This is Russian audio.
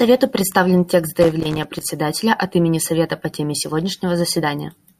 Совету представлен текст заявления Председателя от имени Совета по теме сегодняшнего заседания.